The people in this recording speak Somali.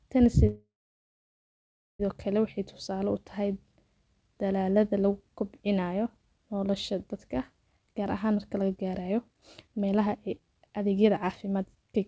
Tani sidoo kale waxay tusaale u tahay dalaalada loo kobcinayo nolosha dadka gaar ahaan markii laga gaarayo meelaha adeegyada caafimaad kay